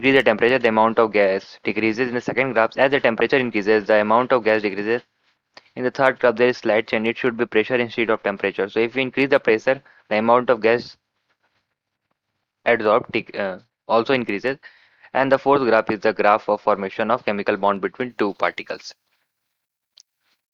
increase the temperature, the amount of gas decreases in the second graph. As the temperature increases, the amount of gas decreases. In the third graph, there is slight change. It should be pressure instead of temperature. So if we increase the pressure, the amount of gas adsorbed uh, also increases. And the fourth graph is the graph of formation of chemical bond between two particles.